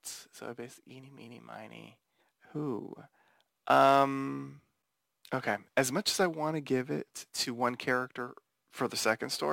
So I basically eeny, meeny, miny. Who? Um, Okay. As much as I want to give it to one character for the second story,